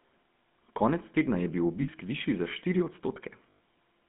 Konec tedna je bil obisk višji za štiri odstotke.